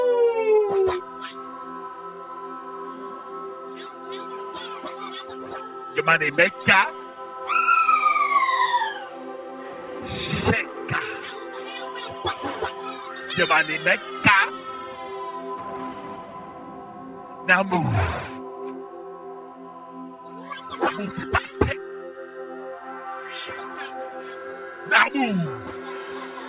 jamani meka sheka jamani meka now move now move now move